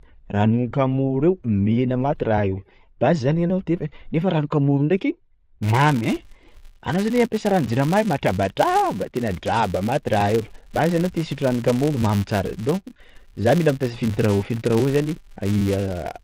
_x000D_ ranon'ny Kamory io mena maty raha io, basy zany anao tef- nefa ranon'ny Kamory ndreky! mamy ein! _x000D_ Anao zany mampiasa ranon'ny jirama matrabatraba tena draba maty raha io, basy anao te hisotro ranon'i Kamory mamy tsara, donc za mila mampiasa filtre à eau, filtre à eau za